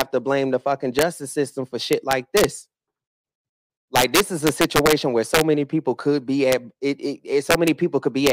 to blame the fucking justice system for shit like this. Like this is a situation where so many people could be at it, it, it so many people could be